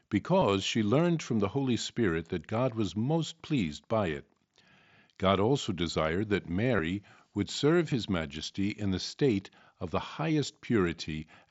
because she learned from the Holy Spirit that God was most pleased by it. God also desired that Mary would serve His Majesty in the state of the highest purity